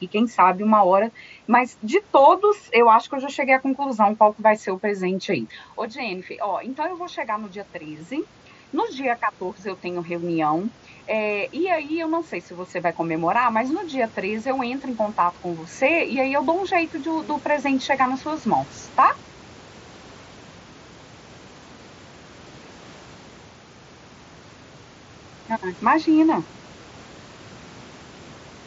quem sabe uma hora. Mas de todos, eu acho que eu já cheguei à conclusão qual que vai ser o presente aí. Ô, Jennifer, ó, então eu vou chegar no dia 13. No dia 14 eu tenho reunião. é, e aí eu não sei se você vai comemorar, mas no dia 13 eu entro em contato com você e aí eu dou um jeito de do presente chegar nas suas mãos, tá? Imagina.